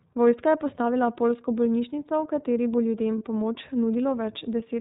Vojska je postavila poljsko bolnišnico, v kateri bo ljudem pomoč nudilo več deset